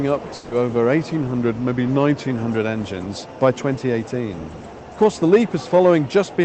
up to over 1800, maybe 1900 engines by 2018. Of course the LEAP is following just